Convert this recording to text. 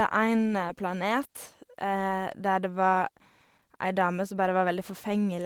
det en planet der det var ei dame som bare var veldig forfengelig.